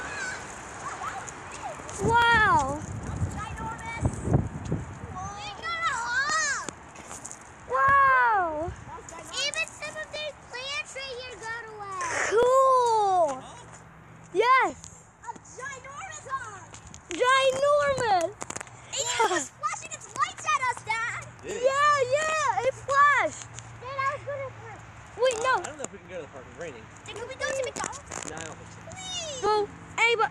Wow! Ginormous! Wow! Even some of their plants right here got away! Cool! Yes! Wait, no. Uh, I don't know if we can go to the park. It's raining. can we go to McDonald's? No, I don't think so. Please. Well, anyway,